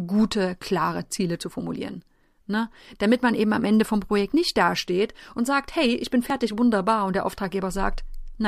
gute, klare Ziele zu formulieren. Ne? Damit man eben am Ende vom Projekt nicht dasteht und sagt, hey, ich bin fertig, wunderbar, und der Auftraggeber sagt,